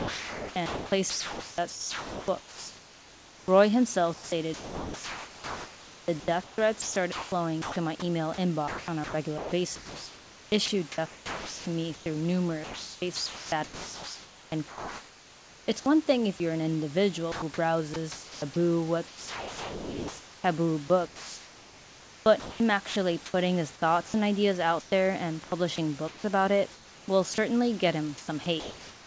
publisher and the places that sold his books. Roy himself stated once that, quote, the death threats started flowing to my email inbox on a regular basis, issued death threats to me through numerous Facebook statuses, end quote. It's one thing if you're an individual who browses taboo websites and reads taboo books but him actually putting his thoughts and ideas out there and publishing books about it will certainly get him some hate.